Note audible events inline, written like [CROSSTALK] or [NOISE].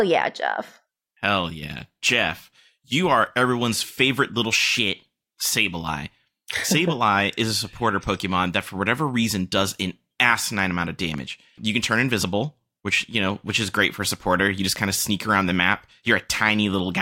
yeah, Jeff. Hell yeah. Jeff, you are everyone's favorite little shit, Sableye. [LAUGHS] Sableye is a supporter Pokemon that, for whatever reason, does an asinine amount of damage. You can turn invisible, which you know, which is great for a supporter. You just kind of sneak around the map. You're a tiny little